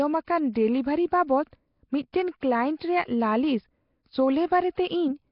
ᱟᱠᱟᱱ ᱰᱮᱞᱤᱵᱷᱟᱨᱤ ᱵᱟᱵᱟᱚᱫᱽ ᱢᱤᱫᱴᱟᱝ ᱠᱞᱟᱭᱮᱱᱴ ᱨᱮᱭᱟᱜ ᱞᱟᱞᱤᱥ ᱥᱚᱞᱦᱮ ᱵᱟᱨᱮᱛᱮ ᱤᱧ